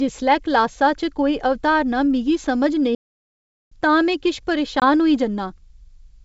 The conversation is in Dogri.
जिसलै क्लासा च कोई अवधारणा मिगी समझ नेईं तां में किश परेशान होई जन्ना आं।